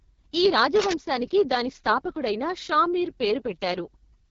ఈ రాజవంశానికి దాని స్థాపకుడైన షా మీర్ పేరు పెట్టారు.